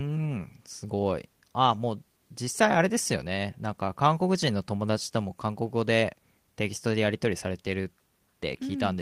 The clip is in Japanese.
んすごいあもう実際あれですよねなんか韓国人の友達とも韓国語でテキストでやり取りされてるって聞いたんで